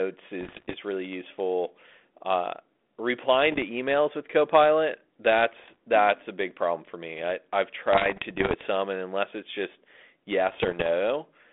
notes is is really useful. Uh, replying to emails with Copilot that's that's a big problem for me. I, I've tried to do it some, and unless it's just yes or no,